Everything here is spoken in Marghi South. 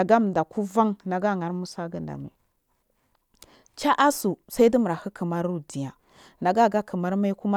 gada kullam nagahar musagumai chaa shi saidu mirahir kimar daniya nagaga kima mai